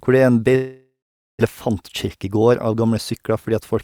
Hvor det er en elefantkirkegård av gamle sykler fordi at folk